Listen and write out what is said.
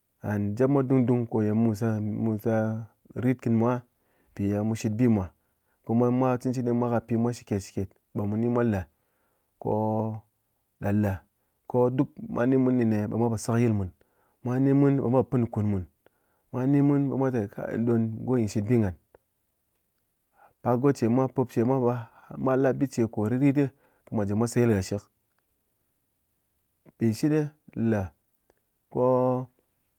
And jep mwa dungdung ƙò ye mu se rit kɨ mwa npi ye mu shit bi mwà ko mwa mwa kɨ pi mwa shikét shikét be mu ni mwa le ko ɗe le ko duk mwa ni mun nɨne ɓe mwa pò sekɨ yil mun mwa ni mun be mwa po pɨn kún mùn mwa ni mun be mwa té kai don go nyɨ shit bi ngán a goce mwa pup ce mwa be mwa la bice ko rit ritɗe mwa jɨ mwa seyil gah shɨk mbɨshit le ko